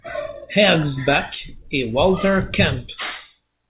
Hengsbach et Walter Kampe.